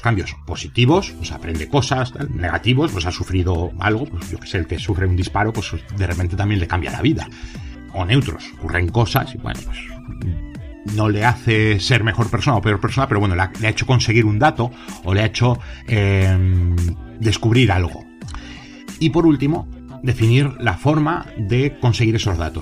cambios positivos, pues aprende cosas, negativos, pues ha sufrido algo, pues yo que sé, el que sufre un disparo, pues de repente también le cambia la vida. O neutros, ocurren cosas y bueno, pues no le hace ser mejor persona o peor persona, pero bueno, le ha, hecho conseguir un dato o le ha hecho em, descubrir algo. Y por último, definir la forma de conseguir esos datos.